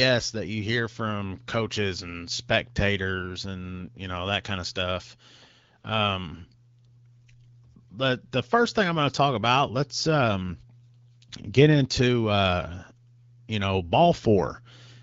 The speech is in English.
that you hear from coaches and spectators and you know that kind of stuff. Um, the the first thing I'm going to talk about, let's um, get into uh, you know ball four.